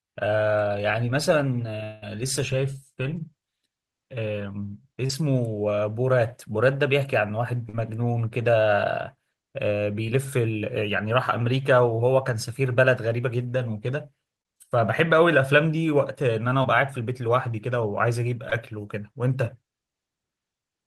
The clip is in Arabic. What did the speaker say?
آه يعني مثلا آه لسه شايف فيلم آه اسمه آه، بورات بورات ده بيحكي عن واحد مجنون كده آه بيلف ال... يعني راح أمريكا وهو كان سفير بلد غريبة جدا وكده فبحب أوي الأفلام دي وقت إن أنا أبقى قاعد في البيت لوحدي كده وعايز أجيب أكل وكده وأنت